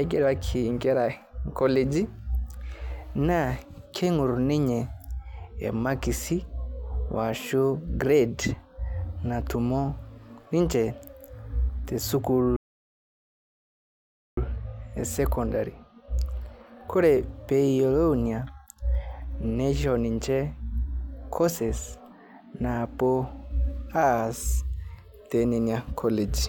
pegelaki nkera koleji naa keing'ur ninye emakisi washu kred natumo ninche tesukul esekondari kore peyelou ina neishoo ninche koses napuo aas tenenia koleji.